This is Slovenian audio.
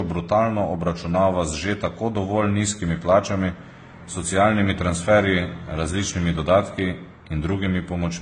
brutalno obračunava z že tako dovolj nizkimi plačami, socialnimi transferji, različnimi dodatki in drugimi pomočmi.